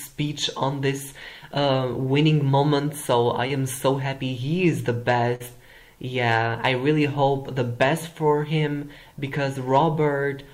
speech on this uh, winning moment. So I am so happy he is the best. Yeah, I really hope the best for him because Robert